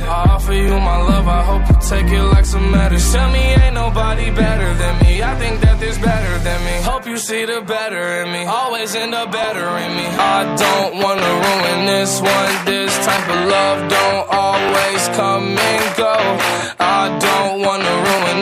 I offer you my love, I hope you take it like some matters. Tell me ain't nobody better than me. I think that there's better than me. Hope you see the better in me. Always end up better in me. I don't wanna ruin this one. This type of love don't always come and go.